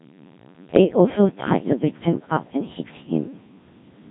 they also tied the victim up and hit him